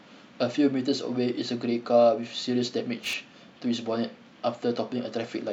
a few metres away is a grey car with serious damage to its bonnet after toppling a traffic light